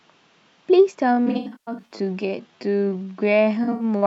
please tell me how to get to Graham